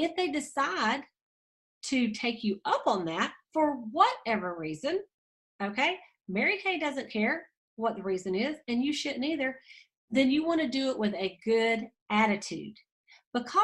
if they decide to take you up on that for whatever reason, okay? Mary Kay doesn't care what the reason is, and you shouldn't either. Then you want to do it with a good attitude because